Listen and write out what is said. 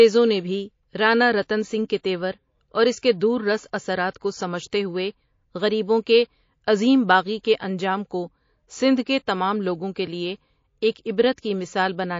انگریزوں نےبھی رانا رتن سنگھ کےتیور اور اس کےدور رس اثرات کوسمجھتےہوئے غریبوں کےعظیم باغی کے انجام کو سندھ کےتمام لوگوں کےلئےایک عبرت کی مثال